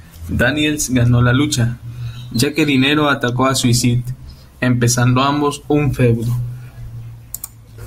Daniels ganó la lucha, ya que Dinero atacó a Suicide, empezando ambos un feudo.